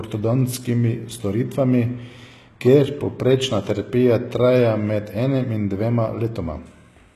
ortodontskimi storitvami, kjer povprečna terapija traja med enim in dvema letoma.